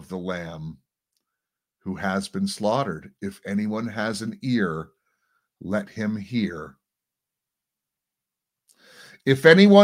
of the Lamb who has been slaughtered. If anyone has an ear, let him hear. If anyone